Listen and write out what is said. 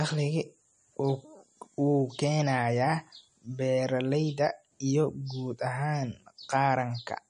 dakhli u keenaya beeralayda iyo guud ahaan qaranka.